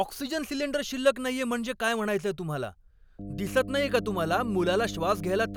Oxygen cylinder शिल्लक नाहीये म्हणजे काय म्हणायचंय तुम्हाला? दिसत नाहीये का तुम्हाला मुलाला श्वास घ्यायला